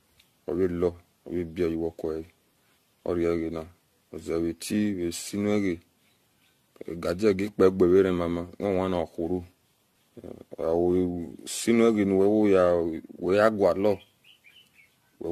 wera lawerayiwekuye origana ozegatie rasonaga gaadi-egg epoga rara mama un-un ni ouru ogawoso nigani wewo yeva lo